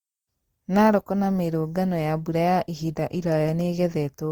Narok na Meru ngano ya mbura ya ihinda iraya nĩĩgethetwo